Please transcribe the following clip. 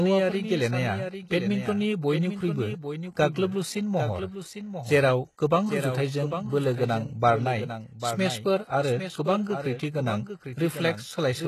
हौवाफोरनि सानैआरि गेलेनाया बेडमिन्टननि बयनिख्रुयबो गाग्लोबलुसिन महर, जेराव गोबां रुजुथायजों बोलोगोनां बारनाय स्मेशफोर आरो गोबां गोख्रैथि गोनां